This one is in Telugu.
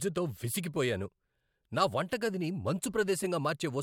ఫ్రిజ్తో విసిగిపోయాను. నా వంటగదిని మంచు ప్రదేశంగా మార్చే